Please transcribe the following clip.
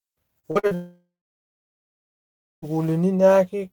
Ore sukuulini, neaki